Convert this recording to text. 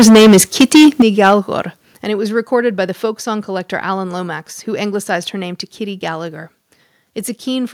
name is Kitty Nigalgor, and it was recorded by the folk song collector Alan Lomax, who anglicized her name to Kitty Gallagher. It's a keen for